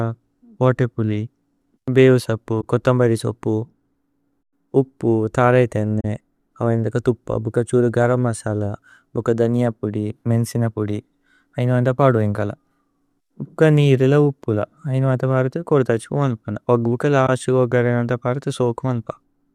ബോതേ പുലി ബേവു സപ്പു കോഥമ്ബരി। സപ്പു, ഉപ്പു, തരൈ ഥേന്നേ, അവൈന തുക്ക, ബുക। ഛുരു ഗരമ് മസല ബുക ധനിഅ പുദി മേന്സിന। പുദി ഐന വന്ദ പദു ഏന്കല ഭുക നീരി ല। ഉപ്പുല ഐന വന്ദ പാരിഥു കോര്ദാജിപു വന്ദന। വഗ ബുക ലസ്തു കോഗരേന വന്ദ പാരിഥു സോകു വന്ദന।